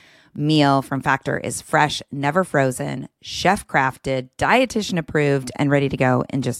meal from Factor is fresh, never frozen, chef crafted, dietitian approved, and ready to go in just